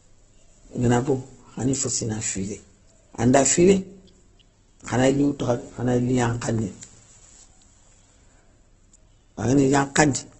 igana bogou khani féssi ina firé, anda firé, khana yili woutou khadi khani yili yankhandini, kha gani yankhandi,